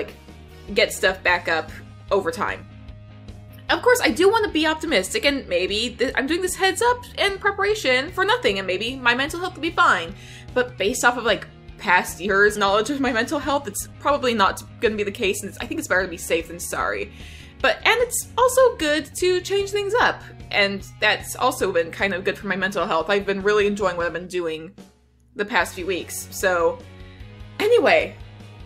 like get stuff back up over time. Of course, I do want to be optimistic, and maybe I'm doing this heads up in preparation for nothing, and maybe my mental health will be fine. But based off of like past years knowledge of my mental health, it's probably not going to be the case, and I think it's better to be safe than sorry. But and it's also good to change things up, and that's also been kind of good for my mental health. I've been really enjoying what I've been doing the past few weeks. So, anyway,